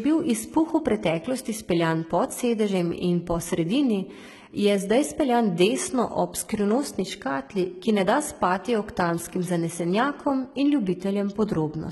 bil izpuh v preteklosti speljan pod sedežem in po sredini, je zdaj speljan desno ob skrivnostni škatli, ki ne da spati oktanskim zanesenjakom in ljubiteljem podrobnosti.